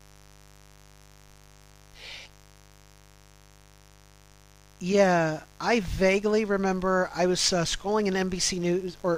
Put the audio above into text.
Yeah, I vaguely remember I was uh, scrolling an NBC News or